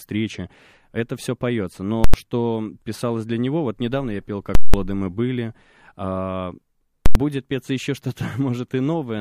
встречи», это все поется. Но что писалось для него, вот недавно я пел «Как молоды мы были», а, будет петься еще что-то, может, и новое,